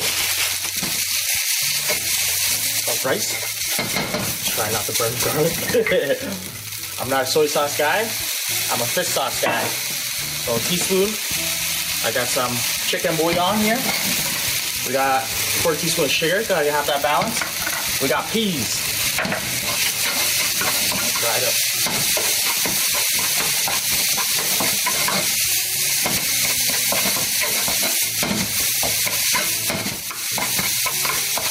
of rice. Try not to burn garlic. I'm not a soy sauce guy. I'm a fish sauce guy. So teaspoon. I got some chicken bouillon here. We got quarter teaspoon of sugar. Gotta have that balance. We got peas. Right up.